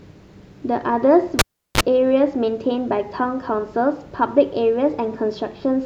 the others areas maintained by town councils public areas and construction